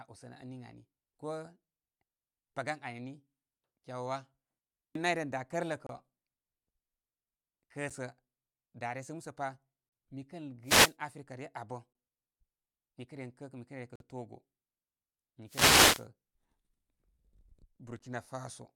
aa úsənə ən niŋ ani. Ko paga ən ai ni kyawa. Nay ryə an da karlə kə, kəsə da resəgə musa pa. Mi kə gɨ én africa ryə abə, mi kə ren kəkə. Mi kə re rekə togo, mi kə ren rekə burkina faso